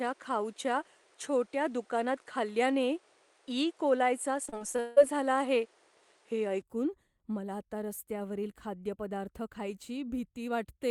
खाऊच्या छोट्या दुकानात खाल्ल्याने इ कोलायचा संसर्ग झाला आहे हे ऐकून मला आता रस्त्यावरील खाद्यपदार्थ खायची भीती वाटते.